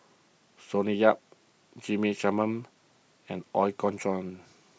Sonny Yap G P Selvam and Ooi Kok Chuen